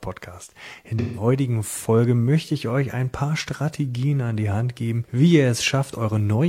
Podcast. In heutigen Folge möchte ich euch ein paar Strategien an die Hand geben, wie ihr es schafft, eure